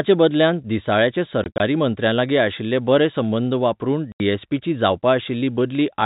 ताचे बदल्यांत, दिसाळ्याचे सरकारी मंत्र्यालागीं आशिल्ले बरे संबंद वापरून डीएसपीची जावपा आशिल्ली बदली